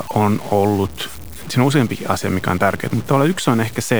on ollut siinä on useampikin asia, mikä on tärkeää, mutta yksi on ehkä se,